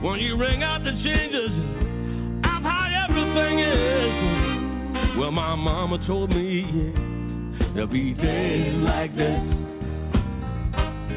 when you ring out the changes of how everything is. Well, my mama told me yeah, there'll be days like this.